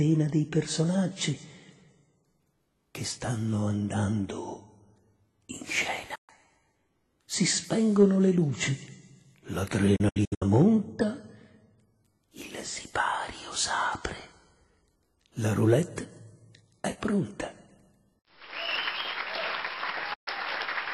dei personaggi che stanno andando si spengono le luci, l'adrenalina monta, il sipario s'apre, la roulette è pronta.